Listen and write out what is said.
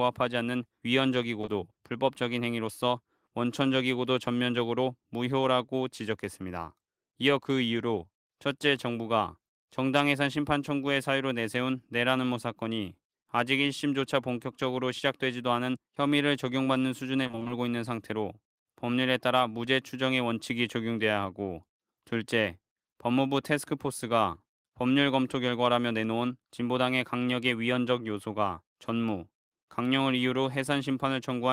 부합하지 않는 위헌적이고도 불법적인 행위로서 원천적이고도 전면적으로 무효라고 지적했습니다. 이어 그 이유로 첫째, 정부가 정당 해산 심판 청구의 사유로 내세운 내라는 모 사건이 아직 1심조차 본격적으로 시작되지도 않은 혐의를 적용받는 수준에 머물고 있는 상태로 법률에 따라 무죄 추정의 원칙이 적용돼야 하고 둘째, 법무부 태스크포스가 법률 검토 결과라며 내놓은 진보당의 강력의 위헌적 요소가 전무, 강령을 이유로 해산 심판을 청구한